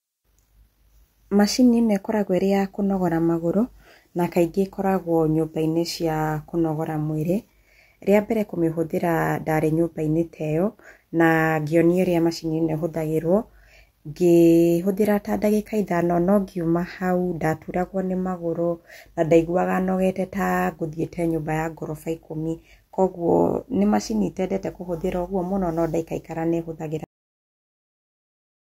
Macini ĩno ĩkoragwo ĩrĩ ya kũnogora magũrũ, na kaingĩ ĩkoragwo nyũmba-inĩ cia kũnogora mwĩrĩ. Rĩa mbere kũmĩhũthĩra ndarĩ nyũmba-inĩ teyo, na ngĩonio ũrĩa macini ĩno ĩhũthagĩrwo. Ngĩhũthĩra ta ndagĩka ithano, no ngiuma hau ndaturagwo nĩ magũrũ na ndaiguaga nogete ta ngũthiĩte nyũmba ya goroba ikũmi. Kwoguo nĩ macini itendete kũhũthĩra ũguo mũno, no ndaikaikara nĩ hũthagĩra